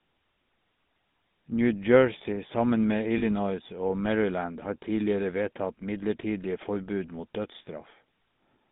New Jersey, sammen med Illinois og Maryland, har tidligere vedtatt midlertidige forbud mot dødsstraff.